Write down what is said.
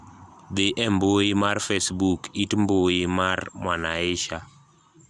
dhi e mbui mar facebook it mbui mar mwanaisha